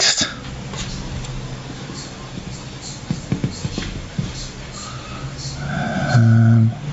Um,